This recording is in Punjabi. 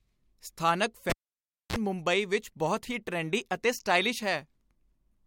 ਸਥਾਨਕ ਮੁੰਬਈ ਵਿੱਚ ਬਹੁਤ ਹੀ ਟਰੈਂਡੀ ਅਤੇ ਸਟਾਈਲਿਸ਼ ਹੈ।